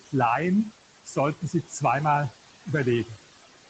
leihen, sollten Sie zweimal überlegen.